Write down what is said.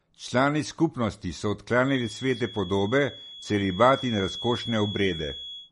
Člani skupnosti so odklanjali svete podobe, celibat in razkošne obrede.